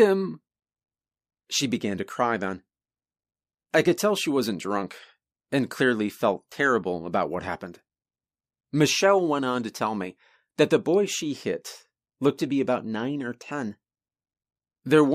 him. She began to cry then. I could tell she wasn't drunk, and clearly felt terrible about what happened. Michelle went on to tell me that the boy she hit looked to be about nine or ten. There